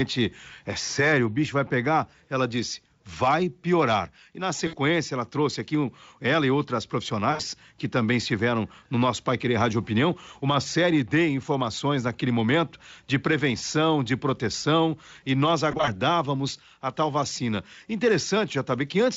realmente é sério, o bicho vai pegar?" Ela disse: vai piorar. E na sequência, ela trouxe aqui, um, ela e outras profissionais que também estiveram no nosso Pai Querer Rádio Opinião, uma série de informações naquele momento de prevenção, de proteção, e nós aguardávamos a tal vacina. Interessante, já JB, que antes